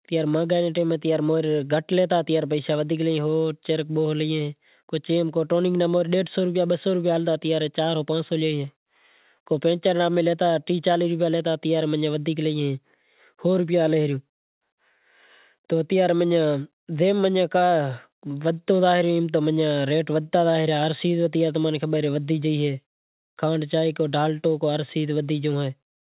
مہانگائی نے ٹیم میں موہر گھٹ لیتا ہوے ودھیک لیتا کیم کو ٹیوننگ ماہ موہر ڈہڈھ سو روپیا ہالتا ہوے چار ہو پانس ہو لیں، کو پنچر نا پہری ٹیہہ چالیہہ روپیا لیتا ای وارے ودھیک لیئں سو روپیا لے ریو۔ مہونگائی ودھتی زائے ری تو ریٹ بھی ودھتا زائیں۔ مہونگائی تماں نے خبر اے ودھی گئی اے کھانڈ چائے ڈالڈا اٹو ہر شے ودھی گیو۔